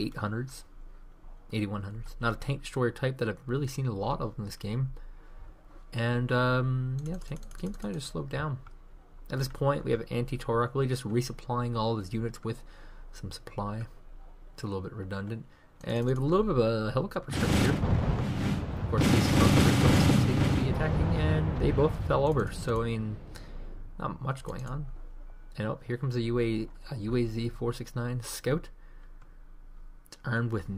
800s. 8100s. Not a tank destroyer type that I've really seen a lot of in this game. And um, yeah, the game kind of just slowed down. At this point, we have anti-Torok really just resupplying all of his units with some supply. It's a little bit redundant. And we have a little bit of a helicopter strike here. Of course, these helicopters don't seem to be attacking, and they both fell over. So, I mean, not much going on. And oh, here comes a, UA, a UAZ-469 Scout. It's armed with